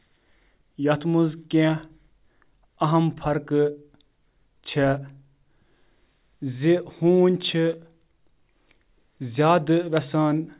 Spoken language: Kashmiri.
مرضی سۭتۍ عمل چھِ کران۔ بیٛارٮ۪ن چھُنہٕ یہِ اَمی فرمانبردٲری ہُنٛد اشتراک